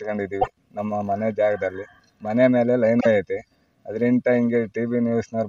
ಕಟ್ಕೊಂಡಿದ್ದೀವಿ ನಮ್ಮ ಮನೆ ಜಾಗದಲ್ಲಿ ಮನೆ ಮೇಲೆ ಲೈನ್ ಹೋಯೈತಿ ಅದರಿಂದ ಹಿಂಗೆ ಟಿ ವಿ ನ್ಯೂಸ್ನವ್ರು